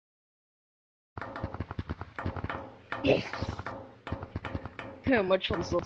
Yeah, much children look